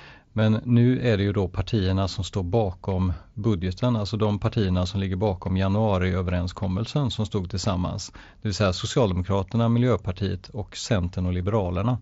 Men nu är det ju då partierna som står bakom budgeten, alltså de partierna som ligger bakom januariöverenskommelsen som stod tillsammans. Det vill säga Socialdemokraterna, Miljöpartiet och Centern och Liberalerna.